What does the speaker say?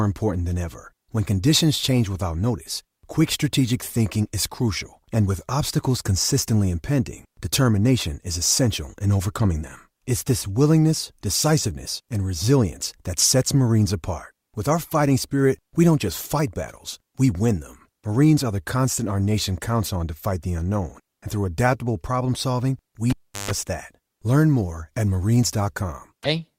important than ever. When conditions change without notice, quick strategic thinking is crucial. And with obstacles consistently impending, determination is essential in overcoming them. It's this willingness, decisiveness, and resilience that sets Marines apart. With our fighting spirit, we don't just fight battles, we win them. Marines are the constant our nation counts on to fight the unknown. And through adaptable problem solving, we just that. Learn more at marines.com. Hey.